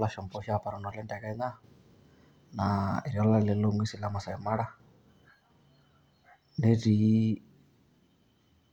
ilashumpa amanimanaa tekenya naa etii olale long'usi leMasai Mara, netii